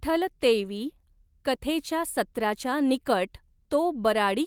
विठ्ठल तेंवि कथेच्या सत्राच्या निकट तो बराडि